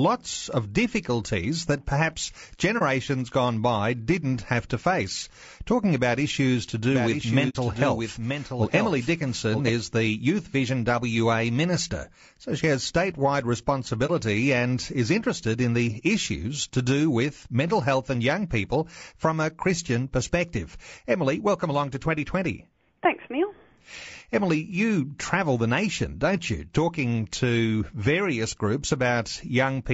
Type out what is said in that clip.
lots of difficulties that perhaps generations gone by didn't have to face. Talking about issues to do with mental health. Well, Emily Dickinson is the Youth Vision WA Minister, so she has statewide responsibility and is interested in the issues to do with mental health and young people from a Christian perspective. Emily, welcome along to 2020. Thanks, Neil. Emily, you travel the nation, don't you? Talking to various groups about young